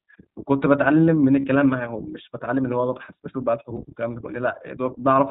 وكنت بتعلم من الكلام معاهم مش بتعلم ان هو ببحث بشوف بقى الحروف والكلام ده كله لا يا دوب بعرف